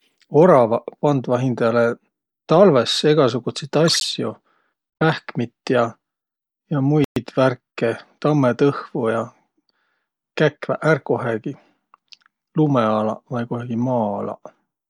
Oravaq pandvaq hindäle talvõs egäsugutsit asjo, pähkmit ja, ja muid värke, tammõtõhvo ja. Käkväq ärq kohegi. Lumõ alaq vai kohegi maa alaq.